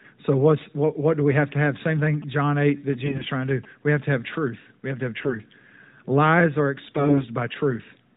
So what's, what, what do we have to have? Same thing, John 8, that Jesus is trying to do. We have to have truth. We have to have truth. Lies are exposed by truth.